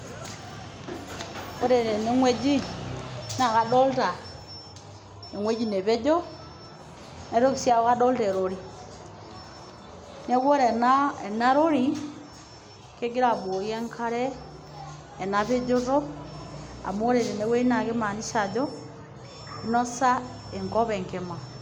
pause Oore tenewueji naa kadolta ewueji nepejo, naitoki sii aaku kapejito erori. Niaku oore ena rori kegira abukoki enkare eena pejoto amuu oore teene wueji naa keimaanisha aajo einosa enkop enkima.